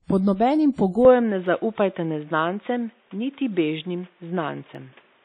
Pod nobenim pogojem ne zaupajte neznancem niti bežnim znancem.